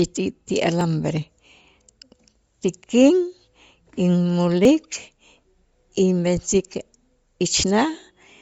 inxutu' ti alambre ti k'in inmolik inb'ensik ixna'